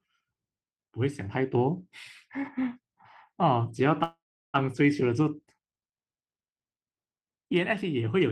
不会想太多哦。只要当追求了之后 e n f P 也会有